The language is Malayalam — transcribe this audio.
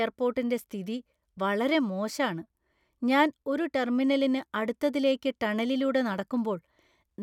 എയർപോർട്ടിന്‍റെ സ്ഥിതി വളരെ മോശാണ്. ഞാൻ ഒരു ടെർമിനലിന്ന് അടുത്തതിലേക്ക് ടണലിലൂടെ നടക്കുമ്പോൾ,